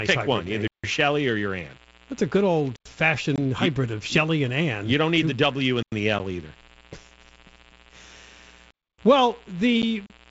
nice pick one, name. either Shelly or your Ann. That's a good old fashioned hybrid of Shelly and Ann. You don't need two. the W and the L either. Well, the